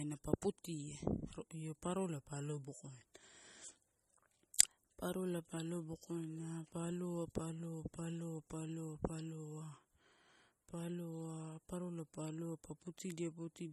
waina pa putia io parola pa alobokoina. Parola pa alo pokoina pa aloa, pa aloa, pa aloa, pa aloa, pa aloa, pa aloa parola pa aloa, pa putidia, putidia,